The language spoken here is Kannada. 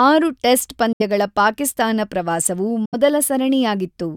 ಆರು ಟೆಸ್ಟ್ ಪಂದ್ಯಗಳ ಪಾಕಿಸ್ತಾನ ಪ್ರವಾಸವು ಮೊದಲ ಸರಣಿಯಾಗಿತ್ತು.